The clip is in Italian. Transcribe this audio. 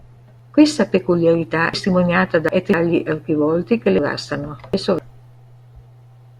Questa peculiarità è testimoniata dagli archivolti che le sovrastano.